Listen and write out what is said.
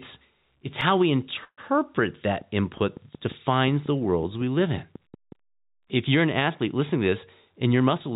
it's it's how we interpret that input defines the worlds we live in. If you're an athlete listening to this and your muscle a